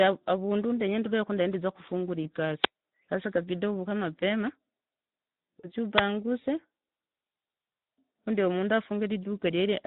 sasa kabela uvukhe mapema uzwi uponguse khu ndio mundu ufunge reduka rwerwe